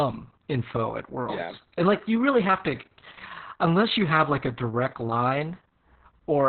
some info at Worlds, yeah. and like you really have to, unless you have like a direct line, or